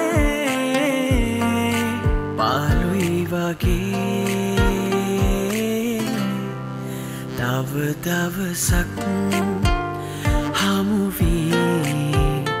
තව දවසක් හමුුවී